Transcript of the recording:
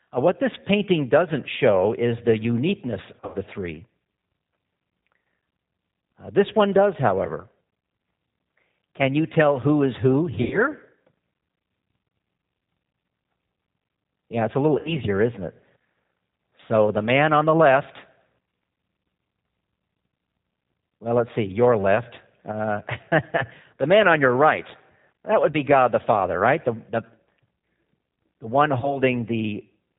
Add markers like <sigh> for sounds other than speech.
Uh, what this painting doesn't show is the uniqueness of the three. Uh, this one does, however. Can you tell who is who here? Yeah, it's a little easier, isn't it? So the man on the left, well, let's see, your left, uh, <laughs> the man on your right, that would God the Father, right? The, the, the one holding the